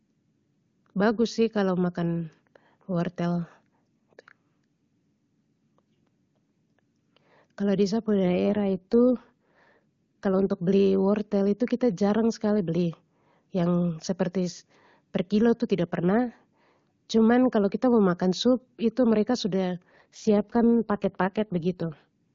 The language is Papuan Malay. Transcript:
Bagus sih kalo makan wortel. Kalo di sa pu daerah itu, kalo untuk beli wortel itu kita jarang skali beli, yang seperti per kilo itu tida pernah, cuman kalo kita mau makan sup itu mereka sudah siapkan paket paket begitu,